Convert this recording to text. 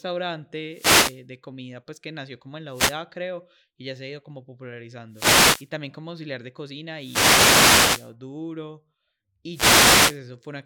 restaurante de, de, comida, pues que nació como en la UDA, creo, y ya se ha ido como popularizando. Y también como auxiliar de cocina y también demasiado duro. Y yo siento que eso fue una